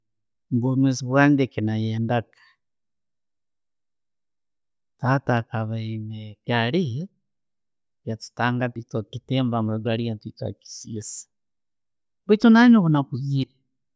Omubwomeezi bwangwe kyenayendaga, taata akaba ayiine egaliye, yatutangaga kugiteemba ngu egaali tugya gisiisa baitu nangye bwenakuziire,